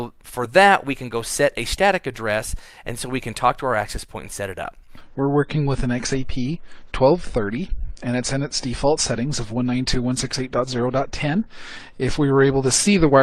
for that, we can go set a static address, and so we can talk to our access point and set it up. We're working with an XAP 1230 and it's in its default settings of 192.168.0.10. If we were able to see the